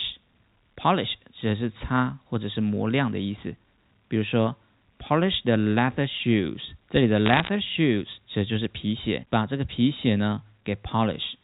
polish 指的是擦或者是磨亮的意思。比如说，polish the leather shoes，这里的 leather shoes 指的就是皮鞋，把这个皮鞋呢给 polish，